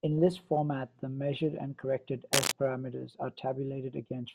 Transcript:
In list format the measured and corrected S-parameters are tabulated against